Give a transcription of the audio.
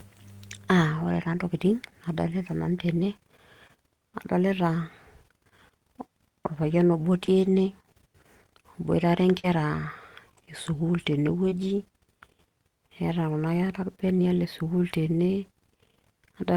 aa ore taa ntokitin nadolita nanu tene, adolita orpayian obo otii ene. eboitare nkera esukuul tene wueji. neeta kuna kera irbenia le sukuul tene wueji,